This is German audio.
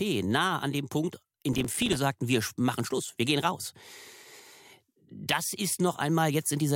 nah an dem Punkt, in dem viele sagten, wir machen Schluss, wir gehen raus. Das ist noch einmal jetzt in dieser